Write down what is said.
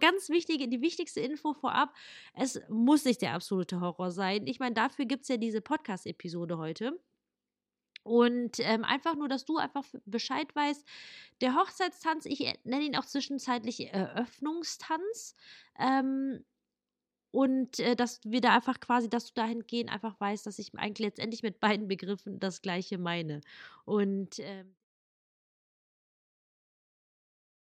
ganz wichtig, die wichtigste Info vorab, es muss nicht der absolute Horror sein. Ich meine, dafür gibt es ja diese Podcast-Episode heute. Und ähm, einfach nur, dass du einfach Bescheid weißt. Der Hochzeitstanz, ich äh, nenne ihn auch zwischenzeitlich Eröffnungstanz. Ähm, und äh, dass wir da einfach quasi, dass du dahin gehen, einfach weißt, dass ich eigentlich letztendlich mit beiden Begriffen das gleiche meine. Und ähm, der Eröffnungstanz, wie der Name es schon sagt,